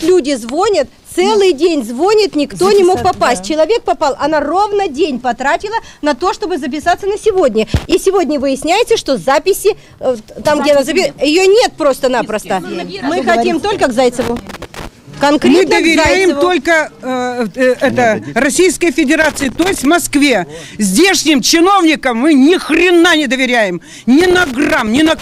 люди звонят, целый день звонит, никто не мог попасть. Человек попал, она ровно день потратила на то, чтобы записаться на сегодня. И сегодня выясняется, что записи, э, там где она записалась, ее нет просто-напросто. Мы хотим только к Зайцеву. Конкретно Мы доверяем только э, э, это, Российской Федерации, то есть Москве. Здешним чиновникам мы ни хрена не доверяем. Ни на грамм, ни на